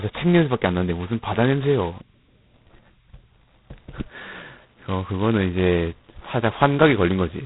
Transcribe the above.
책 냄새밖에 안 나는데 무슨 바다 냄새요? 어, 그거는 이제 화작 환각에 걸린 거지.